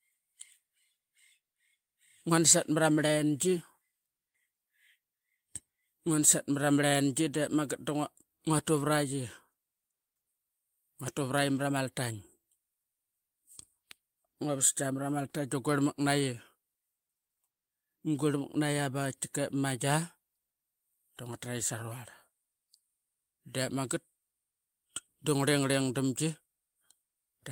mit ba savat guasalang da ngua nasat marama rengi ngua nasat marama rengi dep magat da nguatu vara qi mra ma altaing ngua vaska mara maltainge da ngu quermak naqi ngu quermatna iya baqati kaip mamagi da ngua taraqi saru. Dangure rendamgi